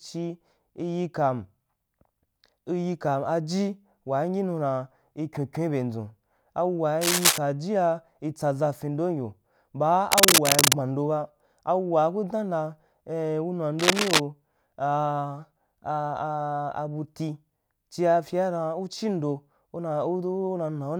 chi i yikam, i yikam aji waa n yinu dan i kyin kyur obeniʒ un a wua i yi ka jia i tsaʒa findo n yo baa wuwa i gbando ba a wuwa ku dan dan eh eh wunua ndo mi oh aah ah abuti fyea dan u chindo una una nauni